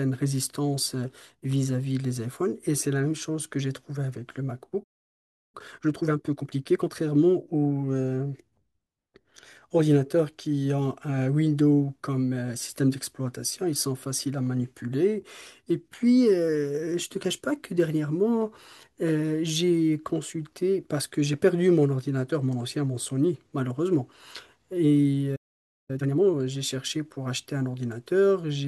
résistance euh, vis-à-vis des iPhones. Et c'est la même chose que j'ai trouvé avec le MacBook. Je le trouve un peu compliqué, contrairement au, euh, ordinateurs qui ont un Windows comme euh, système d'exploitation, ils sont faciles à manipuler. Et puis, euh, je te cache pas que dernièrement, euh, j'ai consulté, parce que j'ai perdu mon ordinateur, mon ancien, mon Sony, malheureusement. Et euh, dernièrement, euh, j'ai cherché pour acheter un ordinateur.